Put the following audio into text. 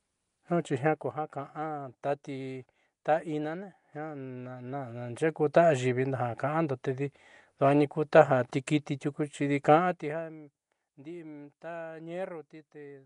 jiaa xi ku ja ka'an tati ina ne jiaa naáxe'e ku ta ayiivi ja ka'ando tedi nduaani ku ta tikiiti tiuku xi ka'anti tita ñeeruuti